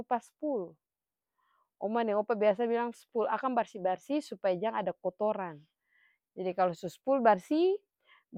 lupa spul, oma deng opa biasa bilang spul akang barsi-barsi supaya jang ada kotoran, jadi kalu su spul barsi